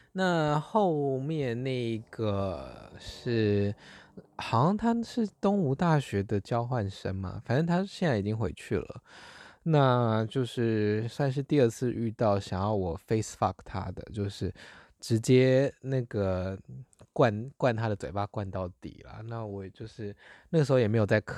那后面那个是好像他是东吴大学的交换生嘛，反正他现在已经回去了。那就是算是第二次遇到想要我 Face Fuck 他的，就是直接那个灌灌他的嘴巴灌到底了。那我就是那个时候也没有在客